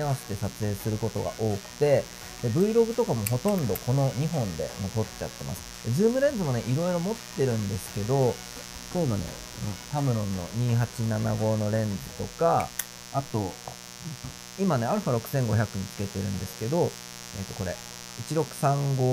合わせて撮影することが多くて、Vlog とかもほとんどこの2本でもう撮っちゃってます。ズームレンズもね、いろいろ持ってるんですけど、例えばね、タムロンの2875のレンズとか、あと、今ね、α6500 につけてるんですけど、えっ、ー、と、これ、1635